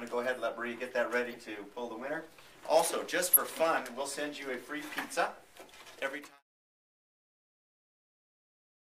to go ahead and let Maria get that ready to pull the winner. Also, just for fun, we'll send you a free pizza every time you refer someone to us. That way you know we got the referral.